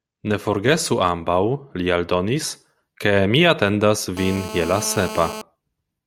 Ne forgesu ambaŭ, li aldonis, ke mi atendas vin je la sepa.